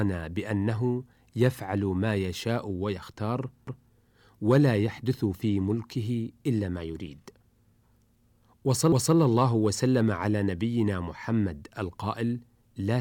بانه يفعل ما يشاء ويختار ولا يحدث في ملكه الا ما يريد وصلى الله وسلم على نبينا محمد القائل لا